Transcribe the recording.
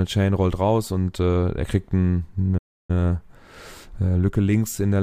Chain, rollt raus und äh, er kriegt ein, eine äh, Lücke links in der